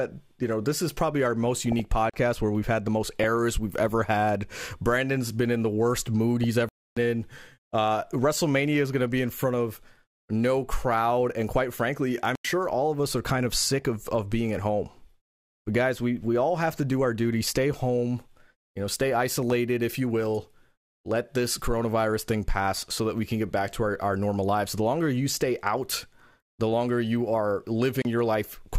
that you know this is probably our most unique podcast where we've had the most errors we've ever had. Brandon's been in the worst mood he's ever in. Uh, WrestleMania is going to be in front of no crowd, and quite frankly, I'm sure all of us are kind of sick of of being at home. But guys, we we all have to do our duty. Stay home you know, stay isolated if you will. Let this coronavirus thing pass so that we can get back to our, our normal lives. the longer you stay out, the longer you are living your life,